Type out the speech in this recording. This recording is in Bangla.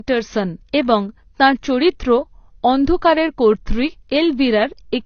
পিটারসন এবং তাঁর চরিত্র অন্ধকারের কর্ত্রী, এলভিরার